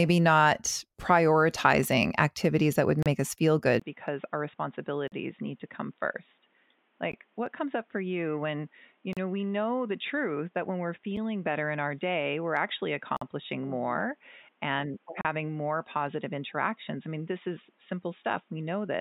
maybe not prioritizing activities that would make us feel good because our responsibilities need to come first like, what comes up for you when, you know, we know the truth that when we're feeling better in our day, we're actually accomplishing more and having more positive interactions? I mean, this is simple stuff. We know